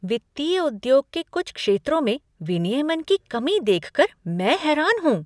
वित्तीय उद्योग के कुछ क्षेत्रों में विनियमन की कमी देख कर मैं हैरान हूँ।